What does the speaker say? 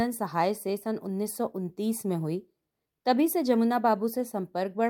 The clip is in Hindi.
सहाय से सन उन्नीस में हुई तभी से जमुना बाबू से संपर्क